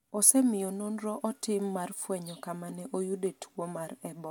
osemiyo nonro otim mar fwenyo kama ne oyude tuo mar